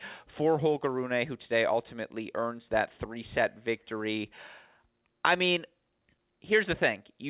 for Holger Rune, who today ultimately earns that three set victory, I mean. Here's the thing. You